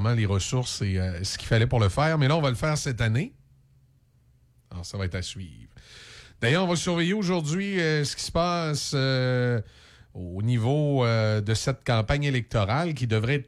les ressources et euh, ce qu'il fallait pour le faire, mais là, on va le faire cette année. Alors, ça va être à suivre. D'ailleurs, on va surveiller aujourd'hui euh, ce qui se passe au niveau de cette campagne électorale qui devrait